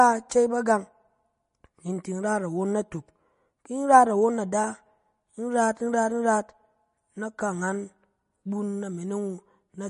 ra cɛy ba gang, ni in tin ra yit awon atuk. Ki in ra yit awon ada, in ra yit, in ra yit, in ra yit, na kana bung namining wu, na